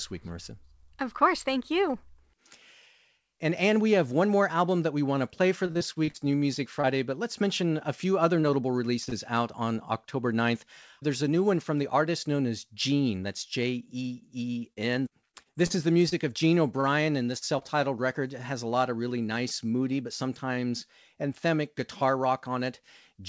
this week, Marissa. Of course. Thank you. And Anne, we have one more album that we want to play for this week's New Music Friday, but let's mention a few other notable releases out on October 9th. There's a new one from the artist known as Jeen, that's J E E N. This is the music of Jeen O'Brien, and this self titled record has a lot of really nice, moody, but sometimes anthemic guitar rock on it.